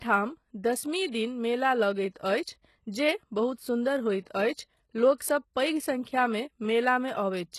ठाम दशमी दिन मेला लगैत अछि जे बहुत सुन्दर होइत अछि, लोकसब पैघ संख्यामे मेलामे अबैत